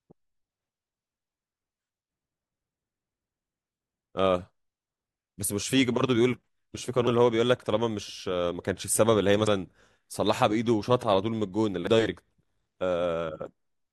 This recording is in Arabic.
اه بس مش في برضه بيقول مش في قانون اللي هو بيقول لك طالما مش آه، ما كانش السبب اللي هي مثلا صلحها بايده وشاطها على طول من الجون اللي دايركت آه